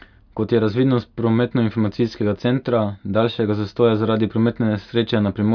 Kot je razvidno s prometnoinformacijskega centra, daljšega zastoja zaradi prometne nesreče na